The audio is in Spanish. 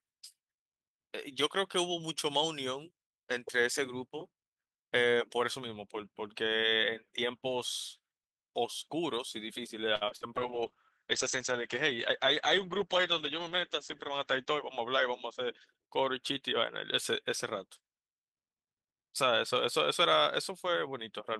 eh, yo creo que hubo mucho más unión entre ese grupo, eh, por eso mismo, por- porque en tiempos oscuros y difíciles ah, siempre hubo esa sensación de que, hey, hay, hay, hay un grupo ahí donde yo me meta, siempre van a estar ahí todos, y vamos a hablar y vamos a hacer coro y chiste y vaina, ese, ese rato. O sea, eso, eso, eso era, eso fue bonito